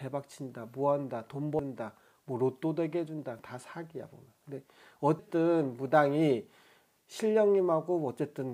대박 친다 뭐한다 돈 벌어준다 뭐 로또 되게 해준다 다 사기야 보면 근데 어쨌든 무당이 신령님하고 어쨌든